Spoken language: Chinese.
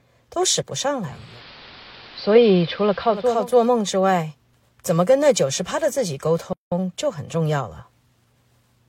都使不上来一样，所以除了靠做梦之外，怎么跟那九十趴的自己沟通就很重要了。